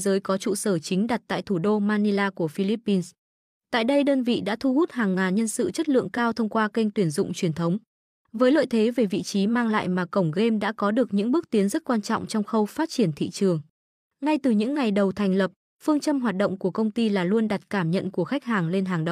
giới có trụ sở chính đặt tại thủ đô Manila của Philippines. Tại đây đơn vị đã thu hút hàng ngàn nhân sự chất lượng cao thông qua kênh tuyển dụng truyền thống. Với lợi thế về vị trí mang lại mà cổng game đã có được những bước tiến rất quan trọng trong khâu phát triển thị trường. Ngay từ những ngày đầu thành lập, phương châm hoạt động của công ty là luôn đặt cảm nhận của khách hàng lên hàng